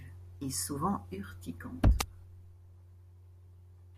et souvent urticantes.